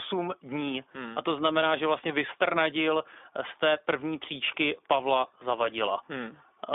8 dní. Hmm. A to znamená, že vlastně vystrnadil eh, z té první příčky Pavla Zavadila. Hmm.